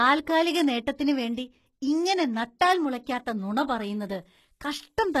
താല്‍കാലികനേട്ടത്തിന് വേണ്ടി ഇങ്ങനെ നട്ടാല്‍ മുളയ്ക്കാത്ത നുണ പറയുന്നത് കഷ്ടം